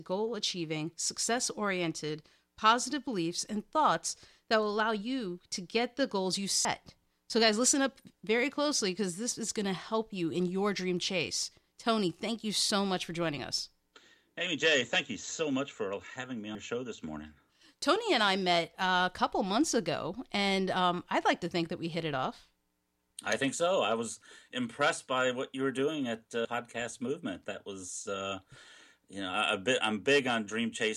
goal achieving, success oriented, positive beliefs and thoughts that will allow you to get the goals you set. So, guys, listen up very closely because this is going to help you in your dream chase. Tony, thank you so much for joining us. Amy J, thank you so much for having me on your show this morning. Tony and I met a couple months ago, and um, I'd like to think that we hit it off. I think so. I was impressed by what you were doing at uh, Podcast Movement. That was, uh, you know, a bit. I'm big on dream